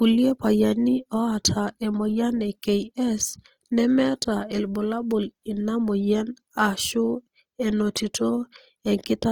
ilkulie payiani oata emoyian e KS nemeeta ilbulabul ina moyian ashu enotito